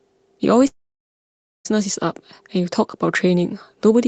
it always business is up and you talk about training nobody